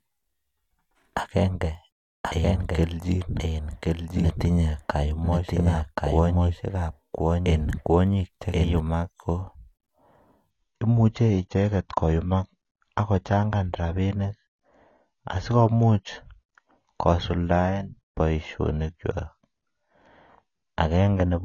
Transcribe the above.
Agenge en kelchin netinye kayumosiek ab kwonyik en kwonyik Che kiiyumak ko imuche icheget koyumak ak kochangan rabinik asi komuch kosuldaen boisinik kwak age nebo